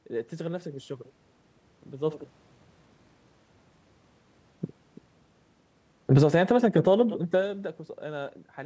آه، تشغل نفسك بالشغل بالظبط بالظبط يعني انت مثلا كطالب انت ابدا كورس انا